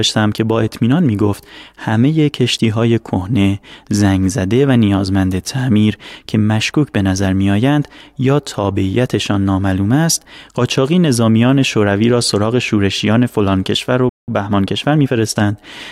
داشتم که با اطمینان گفت همه کشتی های کهنه زنگ زده و نیازمند تعمیر که مشکوک به نظر میآیند یا تابعیتشان نامعلوم است قاچاقی نظامیان شوروی را سراغ شورشیان فلان کشور و بهمان کشور میفرستند